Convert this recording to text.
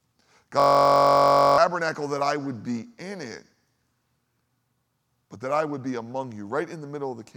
God tabernacle that I would be in it, but that I would be among you, right in the middle of the